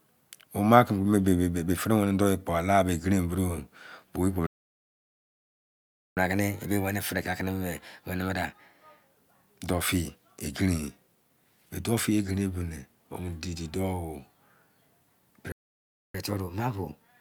eoma kinii ki be me firii weni dou yi kpo alagha bo egiren bo doo bo owei dou yi kpo alagha bo egiren bo doo bo owei ikpo bona kini ihe weni m firi kiki aki weni ngida dou fiyi egiren e be dou fiyi egiren bibini womu didi dou o peretori marble